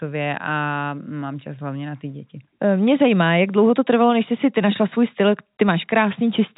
časově a mám čas hlavně na ty děti. E, mě zajímá, jak dlouho to trvalo, než jsi si ty našla svůj styl. Ty máš krásný, čistý,